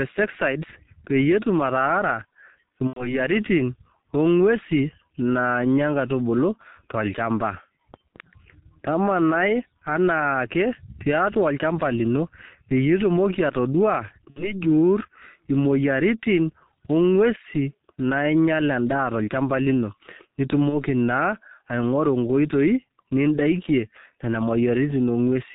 pesticide, peyie etum ataara imoyiaritin, oongwesin naanya inkaitubulu tolchamba. Tamanai enaake tiatua olchamba lino, peyie itumoki atadua nijurr imoyiaritin oongwesin nainyial endaa tolchamba lino. Piitumoki naa aingorru inkoitoi nindakie niana moyiaritin ongwesin